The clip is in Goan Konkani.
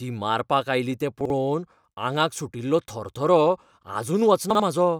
ती मारपाक आयली तें पळोवन आंगाक सुटिल्लो थरथरो आजून वचना म्हाजो.